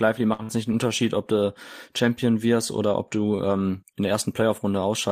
Lively machen jetzt nicht einen Unterschied, ob du Champion wirst oder ob du ähm, in der ersten Playoff-Runde